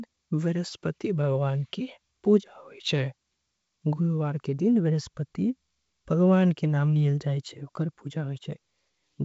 बृहस्पतिवार कहे